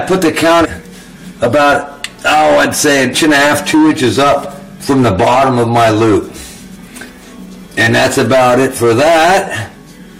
put the counterweight about oh I'd say inch and a half, two inches up from the bottom of my loop. And that's about it for that.